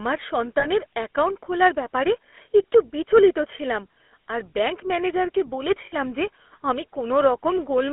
আমার সন্তানের অ্যাকাউন্ট খোলার ব্যাপারে একটু বিচলিত ছিলাম আর ব্যাঙ্ক ম্যানেজারকে বলেছিলাম যে আমি কোনওরকম গোলমাল